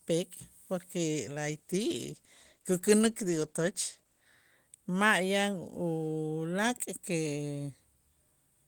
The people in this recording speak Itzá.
Pek' porque la'ayti' kukänäk ti otoch ma' yan ulaak' que